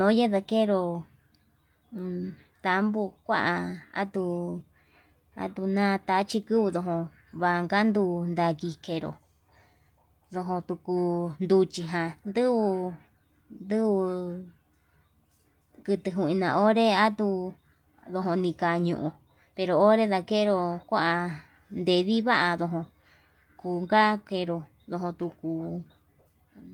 noya ndakero tambo kua, atuu atuu natachi kuduu vanka nuu ndadikero ndojo tuku nduchi ján nduu nduu kutu njuina onre atuu ndojoni ka'a ño'o, pero onre ndakero kuan ndekuaru kunka kero notuku